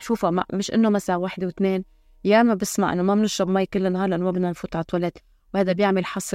بشوفها مش انه مساء واحدة واثنين يا ما بسمع انه ما بنشرب مي كل النهار لانه ما بدنا نفوت على التواليت وهذا بيعمل حصر